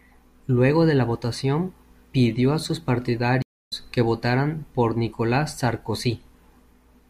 Luego de la votación, pidió a sus partidarios que votaran por Nicolas Sarkozy.